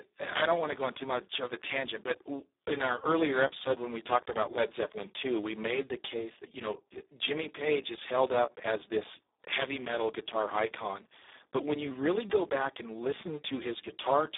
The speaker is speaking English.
I don't want to go on too much of a tangent, but in our earlier episode when we talked about Led Zeppelin 2, we made the case that you know Jimmy Page is held up as this heavy metal guitar icon, but when you really go back and listen to his guitar